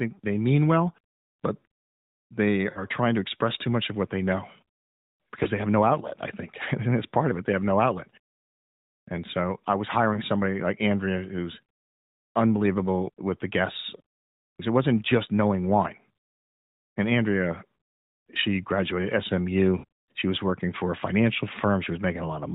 think they mean well, but they trying to express too much of what they know because they have no outlet. I think that's part of it. They have no outlet, and so I was hiring somebody like Andrea, who's unbelievable with the guests. It wasn't just knowing wine. And Andrea, she graduated SMU. She was working for a financial firm. She was making a lot of